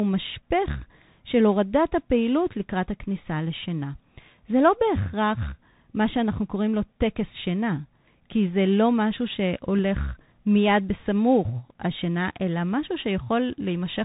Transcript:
משפך של הורדת הפעילות לקראת הכניסה לשינה. זה לא בהכרח מה שאנחנו קוראים לו טקס שינה, כי זה לא משהו שהולך מיד בסמוך השינה, אלא משהו שיכול להימשך